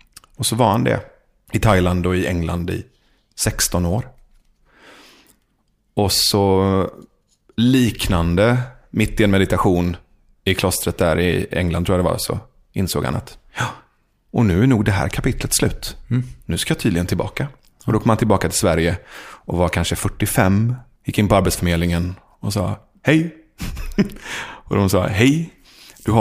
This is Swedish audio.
Och så var han det i Thailand och i England i 16 år. Och så liknande mitt i en meditation i klostret där i England tror jag det var så insåg han att ja, och nu är nog det här kapitlet slut. Mm. Nu ska jag tydligen tillbaka. Och då kom han tillbaka till Sverige och var kanske 45, gick in på Arbetsförmedlingen och sa hej. och de sa hej, du har